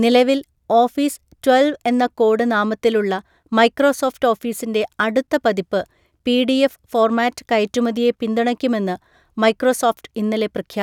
നിലവിൽ office twelve എന്ന code നാമത്തിലുള്ള മൈക്രോസോഫ്റ്റ് ഓഫീസിന്റെ അടുത്ത പതിപ്പ് പിഡിഎഫ് ഫോർമാറ്റ് കയറ്റുമതിയെ പിന്തുണയ്ക്കുമെന്ന് മൈക്രോസോഫ്ട് ഇന്നലെ